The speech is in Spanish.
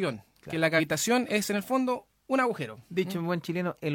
que la cavitación es en el fondo un agujero. Dicho ¿Mm? en buen chileno, el